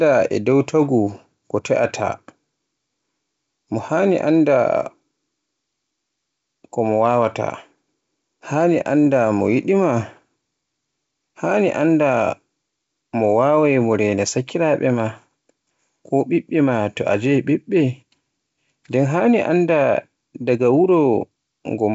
e dow taagu mo te'ata, mi haani Mo annda ko mi wawaata, haani annda mi yiɗima, haani annda mi waawai mo rena sakiraaɓe maa, ko ɓiɓɓe maa to a jeyi ɓiɓɓe. Nden haani annda daga wuro ngo